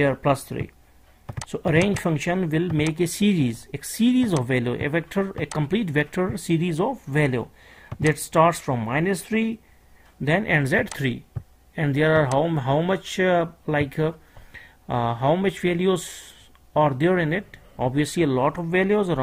here plus 3 so arrange function will make a series a series of value a vector a complete vector series of value that starts from minus 3 then ends at 3 and there are how, how much uh, like uh, uh, how much values are there in it obviously a lot of values